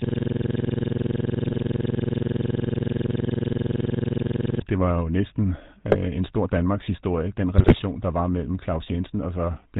at det var jo næsten øh, en stor Danmarks historie, den relation, der var mellem Claus Jensen og så